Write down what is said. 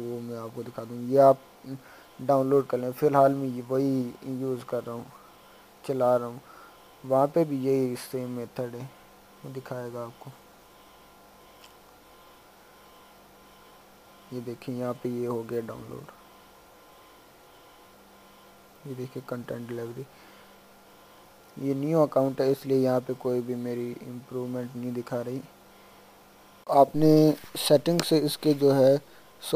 वो मैं आपको दिखा दूँ ये आप डाउनलोड कर लें फ़िलहाल मैं ये वही यूज़ कर रहा हूँ चला रहा हूँ वहाँ पे भी यही सेम मेथड है वो दिखाएगा आपको ये देखिए यहाँ पे ये हो गया डाउनलोड ये देखिए कंटेंट डिलीवरी ये न्यू अकाउंट है इसलिए यहाँ पे कोई भी मेरी इम्प्रूवमेंट नहीं दिखा रही आपने सेटिंग से इसके जो है